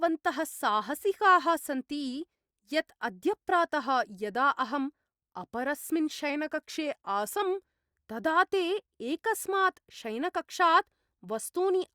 साहसिकाः सन्ति यत् अद्य प्रातः यदा अहम् अपरस्मिन् शयनकक्षे आसं तदा ते एकस्मात् शयनकक्षात् वस्तूनि